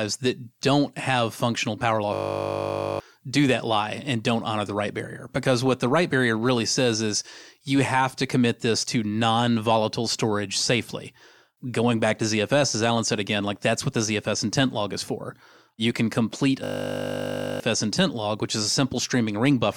that don't have functional power loss do that lie and don't honor the write barrier. Because what the write barrier really says is you have to commit this to non volatile storage safely. Going back to ZFS, as Alan said again, like that's what the ZFS intent log is for. You can complete a ZFS intent log, which is a simple streaming ring buffer,